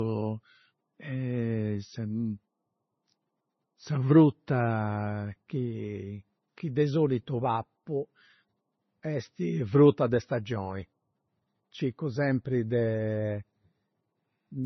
sa fruta chi de solitu papu est fruta de stagioni, circu sempri de